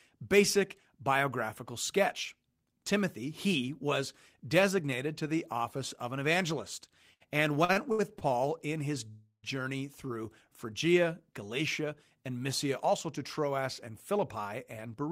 basic biographical sketch. Timothy, he was designated to the office of an evangelist and went with Paul in his journey through Phrygia, Galatia, and Mysia, also to Troas and Philippi and